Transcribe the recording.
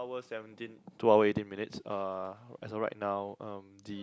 hour seventeen two hour eighteen minutes(uh) as of right now um the